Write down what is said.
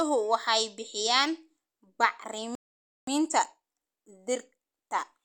waxay bixiyaan bacriminta dhirta.